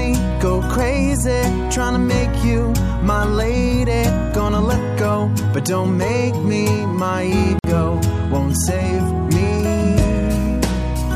me go crazy Trying to make you my lady Gonna let go But don't make me my ego Won't save me